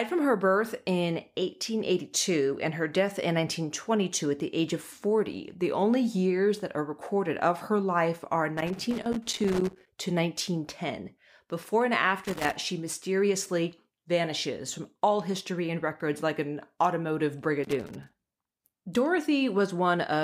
from her birth in 1882 and her death in 1922 at the age of 40, the only years that are recorded of her life are 1902 to 1910. Before and after that, she mysteriously vanishes from all history and records like an automotive brigadoon. Dorothy was one of